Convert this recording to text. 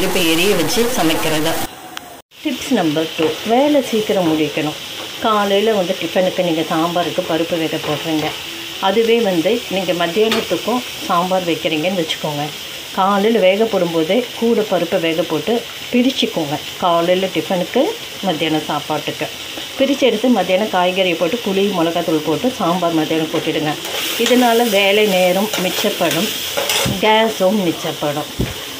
நெருப்பை எரிய வச்சு சமைக்கிறது டிப்ஸ் நம்பர் டூ வேலை சீக்கிரம் முடிக்கணும் காலையில் வந்து டிஃபனுக்கு நீங்கள் சாம்பாருக்கு பருப்பு வேக போடுறீங்க அதுவே வந்து நீங்கள் மத்தியானத்துக்கும் சாம்பார் வைக்கிறீங்கன்னு வச்சுக்கோங்க காலையில் வேக போடும்போதே கூட பருப்பை வேக போட்டு பிரிச்சுக்கோங்க காலையில் டிஃபனுக்கு மத்தியானம் சாப்பாட்டுக்கு பிரித்து எடுத்து மத்தியானம் காய்கறியை போட்டு புளி மிளகாத்தூள் போட்டு சாம்பார் மத்தியானம் போட்டுடுங்க இதனால் வேலை நேரம் மிச்சப்படும் கேஸும் மிச்சப்படும்